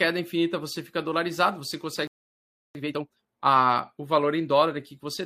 queda infinita, você fica dolarizado, você consegue ver então a, o valor em dólar aqui que você